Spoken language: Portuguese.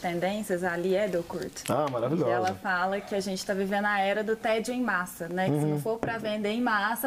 tendências, a Ali Edelkurt. Ah, maravilhosa. Ela fala que a gente está vivendo a era do tédio em massa, né? Que uhum. se não uhum. for para vender em massa,